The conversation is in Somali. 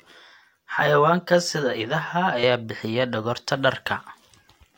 Xayawaanka sida idaha ayaa bixiya dhogorta dharka.